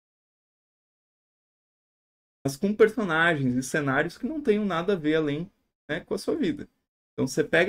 mas com personagens e cenários que não tenham nada a ver além né, com a sua vida. Então você pega